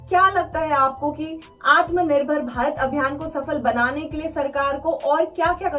क्या लगता है आपको कि आत्मनिर्भर भारत अभियान को सफल बनाने के लिए सरकार को और क्या क्या